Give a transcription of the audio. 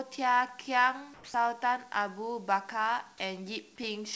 Thia Khiang Sultan Abu Bakar and Yip Pin